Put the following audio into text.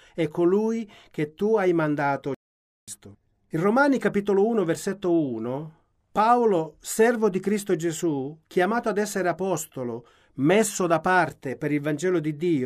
e colui che tu hai mandato, Cristo. In Romani capitolo 1, versetto 1, Paolo, servo di Cristo Gesù, chiamato ad essere apostolo, messo da parte per il Vangelo di Dio,